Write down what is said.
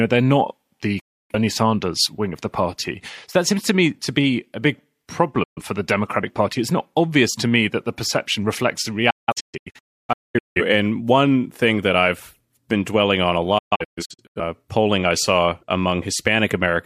know, they're not the Bernie Sanders wing of the party. So that seems to me to be a big problem for the Democratic Party. It's not obvious to me that the perception reflects the reality. I agree with you. And one thing that I've been dwelling on a lot is uh, polling I saw among Hispanic Americans